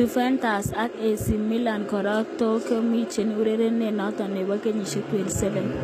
Juventus ak AC Milan kora tunkoborchinke urerenindet noto nebo kenyisiek 27.